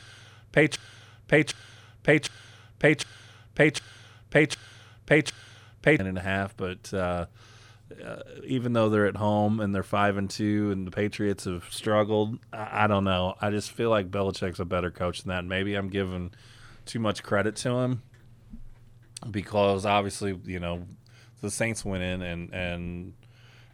and a half, but uh, uh, even though they're at home and they're five and two, and the Patriots have struggled, I, I, don't know. I just feel like Belichick's a better coach than that. Maybe I'm giving too much credit to him because obviously, you know, the Saints went in and and